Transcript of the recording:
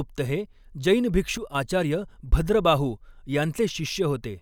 हे जैन भिक्षू आचार्य भद्रबाहू यांचे शिष्य होते.